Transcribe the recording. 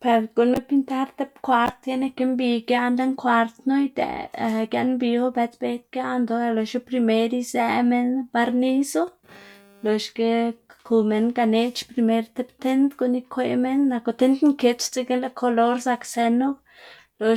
par gu'nnma pintar tib kward tiene ke mbi gia'n lën kward knu, idëꞌ giaꞌn mbiwu bët giaꞌndu loxna primer izëꞌ minn barniso loxge ku minn ganeꞌc̲h̲ primer tib tind guꞌn ikweꞌ minn naku tind nkits dzekna lëꞌ kolor zak sënu